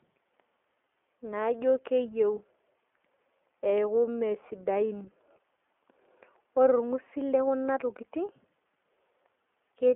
naaijo mesidain ,ore orng'usil lekuna tokitin naa ketii